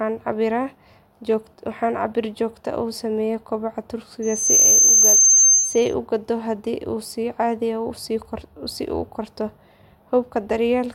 cabir jogta usameya kubaca turkiga si ay ugado hadi ey si cadhi ahh ukorto, hubka daryelka